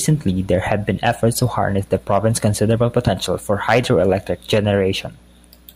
Recently, there have been efforts to harness the province's considerable potential for hydroelectric generation.